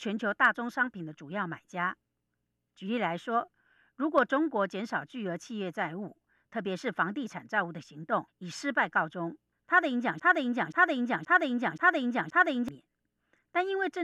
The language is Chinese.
全球大宗商品的主要买家。举例来说，如果中国减少巨额企业债务，特别是房地产债务的行动以失败告终，它的影响免。但因为震